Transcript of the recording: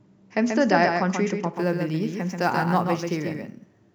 hamster diet Contrary to popular belief hamster are not vegetarian